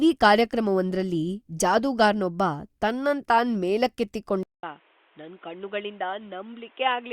ಕಾರ್ಯಕ್ರಮವೊಂದ್ರಲ್ಲಿ ಜಾದೂಗಾರನೊಬ್ಬ ತನ್ನನ್ ತಾನ್ ಮೇಲಕ್ಕೆತ್ತಿಕೊಂಡಾಗ ನನ್ ಕಣ್ಣುಗಳಿಂದ ನಮ್ಬಲಿಕ್ಕೆ ಆಗ್ಲಿಲ್ಲ.